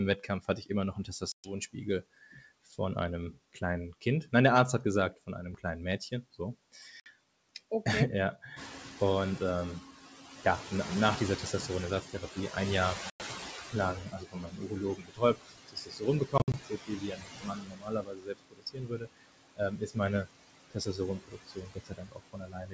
Wettkampf hatte ich immer noch einen Testosteronspiegel von einem kleinen Kind. Nein, der Arzt hat gesagt, von einem kleinen Mädchen. So. Okay. ja. Und ähm, ja, nach dieser Testosteron-Ersatztherapie, ein Jahr lang, also von meinem Urologen betäubt, Testosteron bekommen, so viel wie ein Mann normalerweise selbst produzieren würde, ähm, ist meine Testosteronproduktion Gott sei Dank auch von alleine